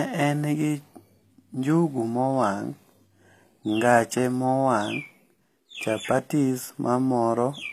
en gi njugu mowang', ngache mowang', chapattis mamoro